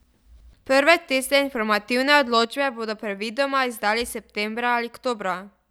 Prve testne informativne odločbe bodo predvidoma izdali septembra ali oktobra.